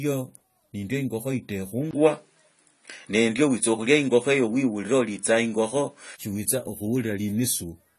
iyo nindia inyokha itokhungwa nendio usita khulia nyokho hiyo wiworilaa olitsa ingokha shuwiba okuuriraa limitru